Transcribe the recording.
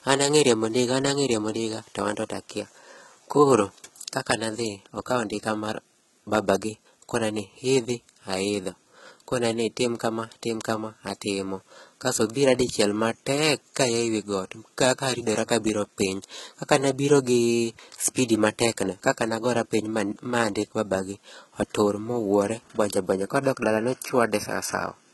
an ang#e riembo ndiga ang ang'e riembo ndiga to anto akia. Koro kaka ne adhi, okawo ndiga mar babagi, okona ni idhi, aidho. Okona ni tim kama, tim kama, atimo. Kasto odhira dichiel matek kaa ewi got karidora kabiro piny. Kaka nabiro gi spidi matek no e kaka nagora piny ma ndik babagi otur mowuore bonje bonje, kodok dala nochwade sasawa